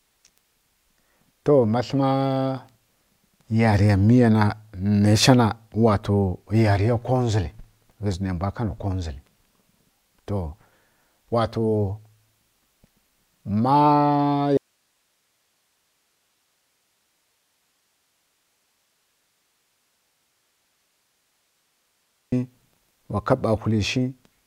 To ma tlǝna yariya mǝlǝya na naisha na wato yariya konwdzuli ghǝzǝ nai mbwa ka nǝ konwdzuli to wato ma shi wa ka ɓawhuli shiu